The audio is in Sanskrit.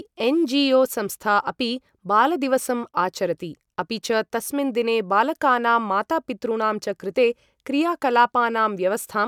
एन्.जि.ओ.संस्था अपि बालदिवसम् आचरति, अपि च तस्मिन् दिने बालकानां मातापितॄणां च कृते क्रियाकलापानां व्यवस्थां